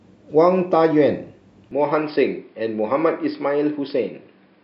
Wang Dayuan Mohan Singh and Mohamed Ismail Hussain